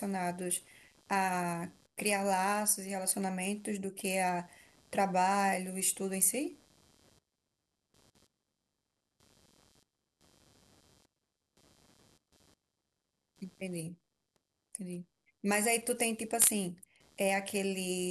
relacionados a criar laços e relacionamentos do que a trabalho, estudo em si? Entendi, entendi. Mas aí tu tem, tipo assim, é aqueles...